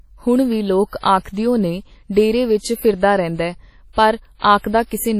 ਹੁਣ ਵੀ ਲੋਕ ਆਖਦਿਓ ਨੇ ਡੇਰੇ ਵਿੱਚ ਫਿਰਦਾ ਰਹਿੰਦੈ, ਪਰ ਆਖਦਾ ਕਿਸੇ